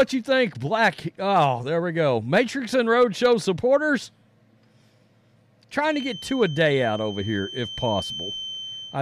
you think, Black. Oh, there we go. Matrix and Roadshow supporters. Trying to get two a day out over here, if possible. I